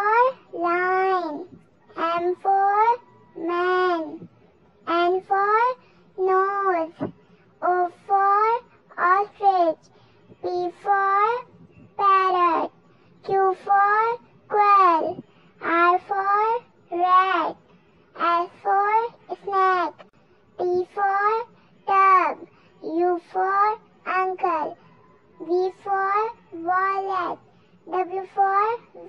lion. M for man. N for earth. O for ostrich, P for parrot, Q for quail, R for red, S for snake, T for tub, U for uncle, V for wallet, W for